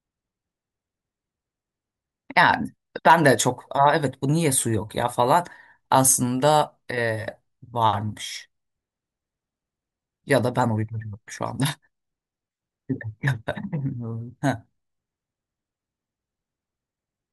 Yani ben de çok Aa, evet bu niye su yok ya falan aslında e, varmış. Ya da ben uyduruyorum şu anda. Heh.